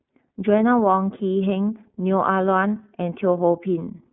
Joanna Wong Quee Heng Neo Ah Luan and Teo Ho Pin